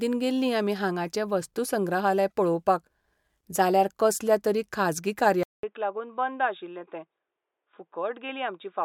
गेल्लीं आमी हांगाचें वस्तूसंग्रहालय पळोवपाक. जाल्यार कसल्या तरी खाजगी कार्यावळीक लागून बंद आशिल्लें तें. फुकट गेली आमची फावट.